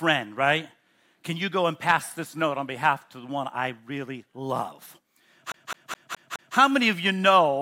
friend, right? Can you go and pass this note on behalf to the one I really love? How many of you know